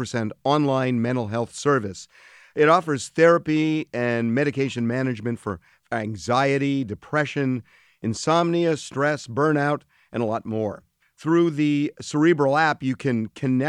online mental health service. It offers therapy and medication management for anxiety, depression, insomnia, stress, burnout, and a lot more through the Cerebral app, you can connect